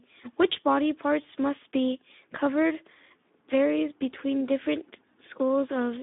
which body parts must be covered varies between different schools of